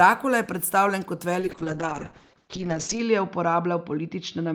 Drakula je predstavljen kot velik vladar, ki nasilje uporablja v politične